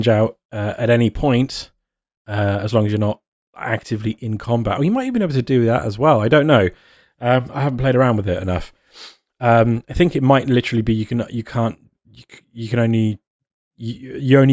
out uh, at any point uh, as long as you're not actively in combat. you might even be able to do that as well. I don't know. Um, I haven't played around with it enough. Um, I think it might literally be you can you can't you, you can only you, only